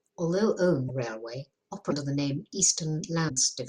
although owned railway, operated under the name Eastern Lands